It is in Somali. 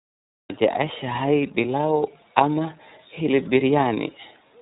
Ma jeceshahay pilau ama hilib biryani?